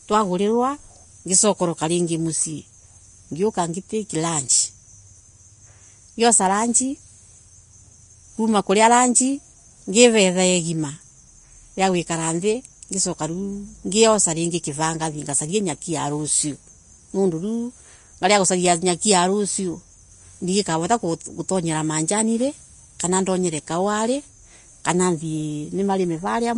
twagurirwa ngiosoka ringi mucii ngioka ngi take lunch ngiosa landi kuma kuria lanji ngiiva ithaa igima ria gwikira thii ngiosa kivanga na kuthie gusaria nyaki ya vucio nundu riu ngariga kusalia nyaki ya rucio ndingekavota gutonyela majanire kana donyore. Kahowire na thie ndimalime